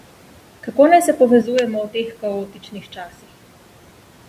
Kako naj se povezujemo v teh kaotičnih časih?